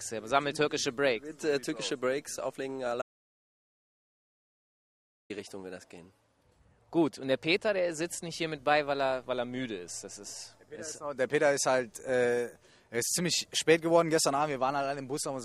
Er sammelt türkische Breaks. Mit, äh, türkische Breaks auflegen à la Richtung wird das gehen. Gut, und der Peter, der sitzt nicht hier mit bei, weil er, weil er müde ist. Das ist der Peter, ist, der Peter ist halt, äh, es ist ziemlich spät geworden gestern Abend. Wir waren halt alle im Bus, haben uns